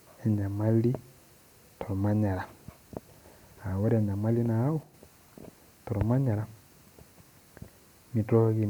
enyamali to ilmanyara, aa ore enyamali nayau to ilmanyara meitoki